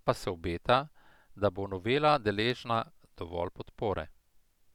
pa se obeta, da bo novela deležna dovolj podpore.